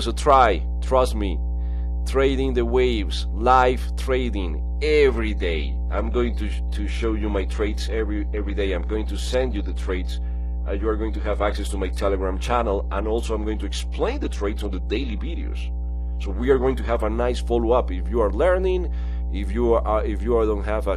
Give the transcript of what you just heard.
a try trust me trading the waves live trading every day i'm going to to show you my trades every every day i'm going to send you the trades uh, you are going to have access to my telegram channel and also i'm going to explain the trades on the daily videos so we are going to have a nice follow up if you are learning if you are, uh, if you don't have a,